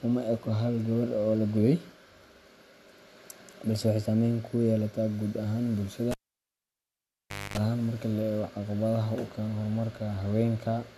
kuma eko hal gabadh oo la guday, balse waxay saamayn ku yeelataa guud ahaan bulshada, ahaan marka la eego caqabadaha uu keeno horumarka haweenka.